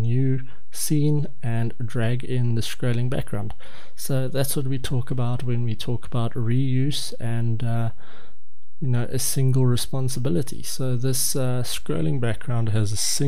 new scene and drag in the scrolling background. So that's what we talk about when we talk about reuse and uh, you know a single responsibility. So this uh, scrolling background has a single